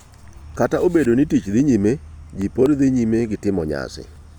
Kata obedo ni tich dhi nyime, ji pod dhi nyime gi timo nyasi.